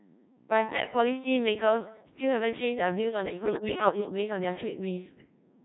but Fed policymakers still haven't changed their views on the economic outlook based on their trade risk